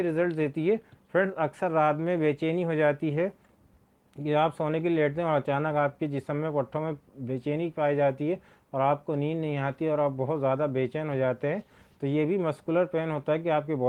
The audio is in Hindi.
रिज़ल्ट देती है फ्रेंड्स अक्सर रात में बेचैनी हो जाती है कि आप सोने के लिए लेटते हैं और अचानक आपके जिसम में पट्ठों में बेचैनी पाई जाती है और आपको नींद नहीं आती और आप बहुत ज़्यादा बेचैन हो जाते हैं तो ये भी मस्कुलर पेन होता है कि आपकी